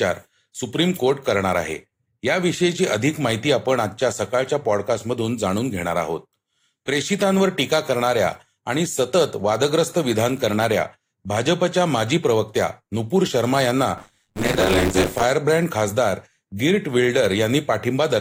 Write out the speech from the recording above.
supreme court करणार आहे याविषयीची अधिक माहिती आपण आजच्या सकाळच्या पॉडकास्टमधून जाणून घेणार आहोत प्रेषितांवर टीका करणाऱ्या आणि सतत वादग्रस्त विधान करणाऱ्या भाजपच्या माजी प्रवक्त्या नुपूर शर्मा यांना नेदरलँडचे फायरब्रँड खासदार गिर्ट विल्डर यांनी पाठिंबा